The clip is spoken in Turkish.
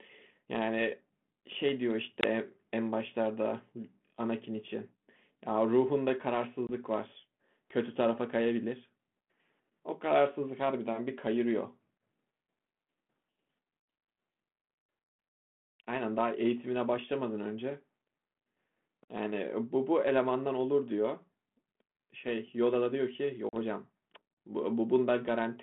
Yani şey diyor işte en başlarda Anakin için. Ya ruhunda kararsızlık var. Kötü tarafa kayabilir. O kararsızlık harbiden bir kayırıyor. Aynen daha eğitimine başlamadan önce. Yani bu bu elemandan olur diyor. Şey Yoda da diyor ki yok hocam bu, bu bunda garanti